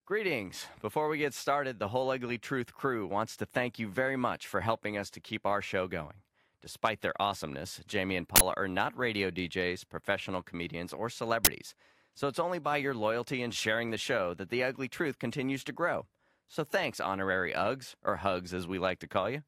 Greetings. Before we get started, the Whole Ugly Truth crew wants to thank you very much for helping us to keep our show going. Despite their awesomeness, Jamie and Paula are not radio DJs, professional comedians, or celebrities. So it's only by your loyalty and sharing the show that the ugly truth continues to grow. So thanks, honorary Uggs, or Hugs as we like to call you.